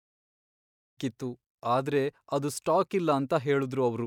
ನಂಗ್ ಸಮೋಸ ಬೇಕಿತ್ತು, ಆದ್ರೆ ಅದು ಸ್ಟಾಕಿಲ್ಲ ಅಂತ ಹೇಳುದ್ರು ಅವ್ರು.